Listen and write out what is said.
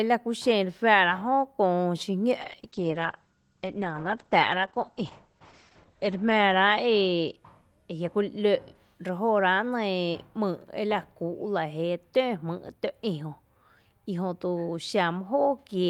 Ela kúxen re juⱥⱥ’ rá jö köö xíñǿ’ kieeráa’ e nⱥⱥ náa’ re tⱥⱥ’ ráa’ köö ï ere jmⱥⱥ rá’ e jia’ kúli ‘l ǿǿ’ re jóráa’ köö ‘myy’ la kú’ lɇ jé re töö tǿ ï jö ijötu xa mý jóo